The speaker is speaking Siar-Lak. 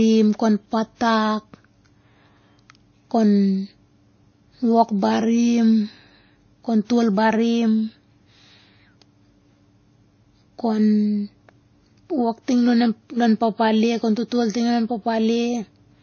harim, kon patak, kon wok barim, kon to'l barim, kon wok ting lon papale, kon tutun ting lon papale. E